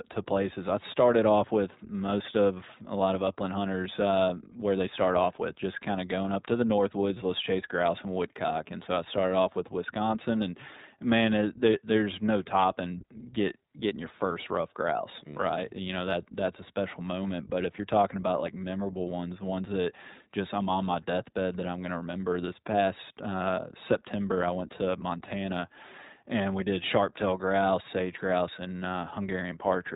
to places. I started off with most of a lot of upland hunters uh, where they start off with just kind of going up to the north woods. Let's chase grouse and woodcock. And so I started off with Wisconsin, and man, there, there's no topping get getting your first rough grouse, mm-hmm. right? You know that that's a special moment. But if you're talking about like memorable ones, the ones that just I'm on my deathbed that I'm going to remember. This past uh, September, I went to Montana and we did sharp-tailed grouse, sage grouse, and uh, Hungarian partridge.